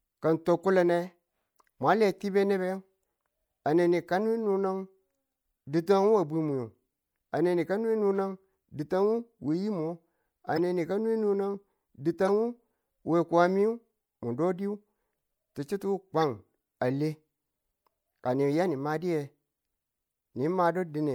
ka ng twa kulin nge, mwa le tibe nibe a ne ni ka ne nuna dutwa we bwimu ane ni ka nwe nuna dutwang nu we bwimu a ne ni ka nwe nunadutwang we yi mo, a ne ni ka nwe nunang dutwangu we kuwami ngu mu dodu chitu kwan a le, ka yeni madu yin nge